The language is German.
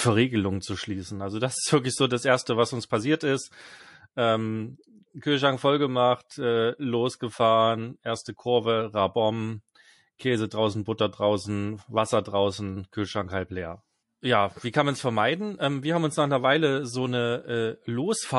Verriegelung zu schließen. Also das ist wirklich so das Erste, was uns passiert ist. Ähm, Kühlschrank vollgemacht, äh, losgefahren, erste Kurve, Rabom, Käse draußen, Butter draußen, Wasser draußen, Kühlschrank halb leer ja, wie kann man es vermeiden? Ähm, wir haben uns nach einer Weile so eine äh,